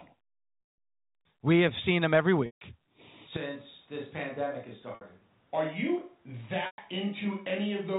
We have seen him every week since this pandemic has started. Are you that into any of those